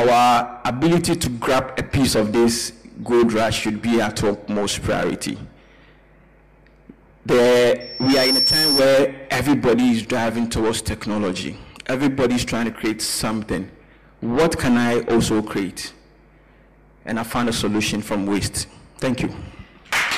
Our ability to grab a piece of this gold rush should be our topmost priority. we are in a time where everybody is driving towards technology. Everybody is trying to create something. What can I also create? And I found a solution from waste. Thank you.